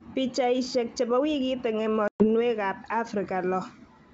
Pichaisiek chebo wikit en emotunwek ab Afrika loo